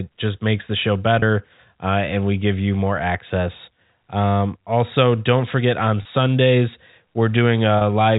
just makes the show better, uh, and we give you more access. Um, also, don't forget on Sundays we're doing a live